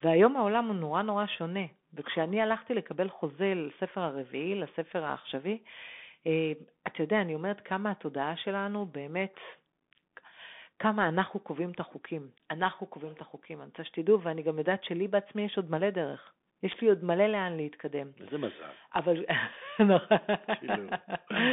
והיום העולם הוא נורא נורא שונה. וכשאני הלכתי לקבל חוזה לספר הרביעי, לספר העכשווי, אה, אתה יודע, אני אומרת כמה התודעה שלנו באמת, כמה אנחנו קובעים את החוקים. אנחנו קובעים את החוקים, אני רוצה שתדעו, ואני גם יודעת שלי בעצמי יש עוד מלא דרך. יש לי עוד מלא לאן להתקדם. איזה מזל. אבל... נכון.